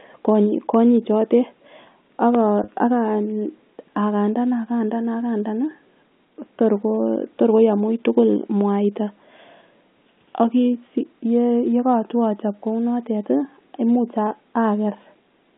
kongik chotet ak agandan agandan agandan nii tor ko torkoyum wuitukul muaita. Ak yekotwo ochob kou notet tii imuch ah